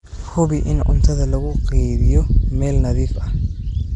Hubi in cuntada lagu kaydiyo meel nadiif ah.